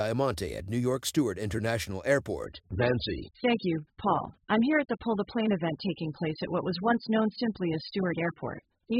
Diamante at New York Stewart International Airport. Nancy. Thank you, Paul. I'm here at the Pull the Plane event taking place at what was once known simply as Stewart Airport. The